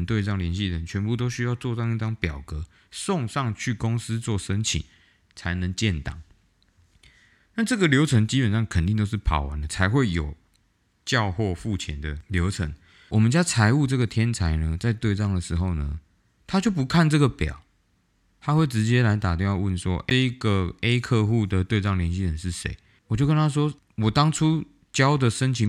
对账联系人，全部都需要做上一张表格，送上去公司做申请，才能建档。那这个流程基本上肯定都是跑完了，才会有叫货付钱的流程。我们家财务这个天才呢，在对账的时候呢，他就不看这个表。他会直接来打电话问说：“一个 A 客户的对账联系人是谁？”我就跟他说：“我当初交的申请